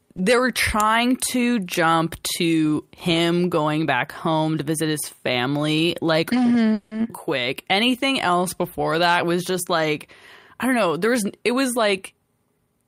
they were trying to jump to him going back home to visit his family like mm-hmm. quick anything else before that was just like i don't know there was it was like